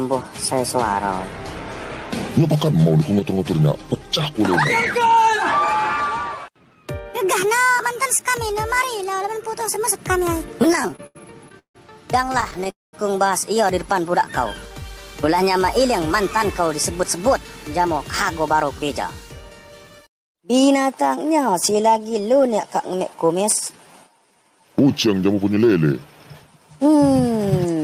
ngambuh saya suara Ngapakan mau dukung ngatur-ngaturnya Pecah kulit Gagah na mantan sekami na mari lah laman putus sama sekami ay Menang Danglah nikung bahas iyo di depan budak kau Ulahnya ma ilang mantan kau disebut-sebut Jamo kago baru keja Binatangnya si lagi lunak kak ngemek kumis. ucing jamu punya lele. Hmm,